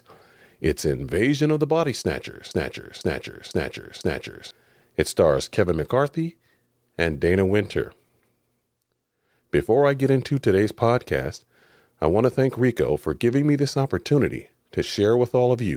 It's Invasion of the Body Snatchers It stars Kevin McCarthy and Dana Wynter. Before I get into today's podcast, I want to thank Rico for giving me this opportunity to share with all of you